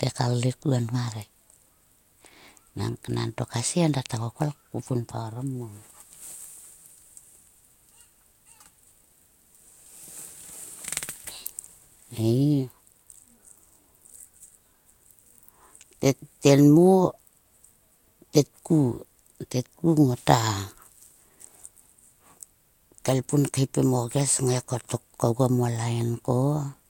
Te ka vle kuon ma rek. Nang knan to kasie enda ta kokol kpupunpa orom mo. Ei tet. Tenmo, tetku tetku ngota keipun khipim o ges kngai kotok. Kogue mo lain ko,